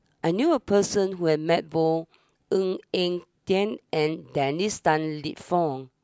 I knew a person who has met both Ng Eng Teng and Dennis Tan Lip Fong